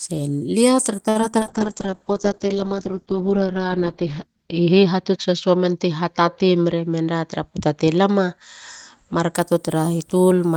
lia tra taratara tar tra poata te lama turu tuburara nati hihatuts has wemen te hatatei we men tarara tra poata te lama. markato tra hitul.